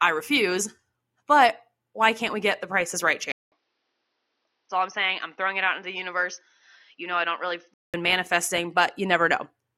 I refuse. But why can't we get the Price is Right channel? That's all I'm saying. I'm throwing it out into the universe. You know, I don't really believe in manifesting, but you never know.